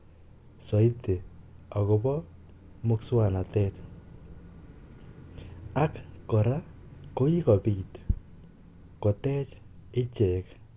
soiti akobo muswoknotet ak kora ko kikobit kotech ichek